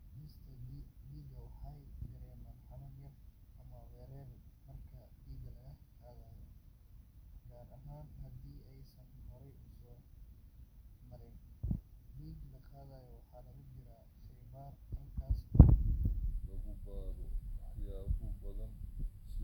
waxay dareemaan xanuun yar ama wareer marka dhiig laga qaadayo, gaar ahaan haddii aysan horey u soo marin. Dhiigga la qaado waxaa loo diraa sheybaar halkaas oo lagu baaro waxyaabo badan